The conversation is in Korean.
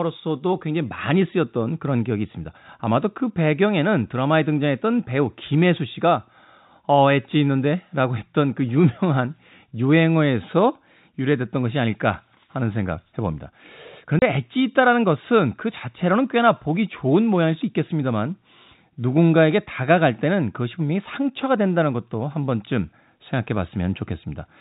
일상으로서도 굉장히 많이 쓰였던 그런 기억이 있습니다. 아마도 그 배경에는 드라마에 등장했던 배우 김혜수 씨가 어, 엣지 있는데? 라고 했던 그 유명한 유행어에서 유래됐던 것이 아닐까 하는 생각 해봅니다. 그런데 엣지 있다라는 것은 그 자체로는 꽤나 보기 좋은 모양일 수 있겠습니다만 누군가에게 다가갈 때는 그것이 분명히 상처가 된다는 것도 한 번쯤 생각해 봤으면 좋겠습니다.